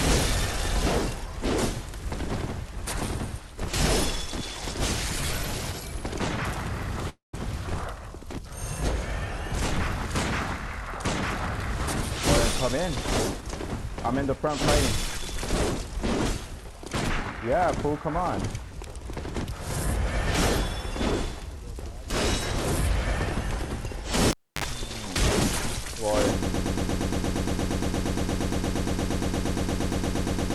come in. I'm in the front fighting. Yeah, fool, come on. Well,